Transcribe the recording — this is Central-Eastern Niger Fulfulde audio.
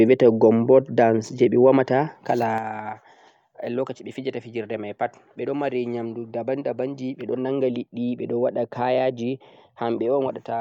be via ta ngombod dance je be wama ta kala lokaci ɓe fijata fijirde mai pat. Be ɗo mari nyamdu daban daban ji, ɓe ɗo nanga liɗɗi, ɓe ɗo waɗa kaya ji hamɓe un waɗa ta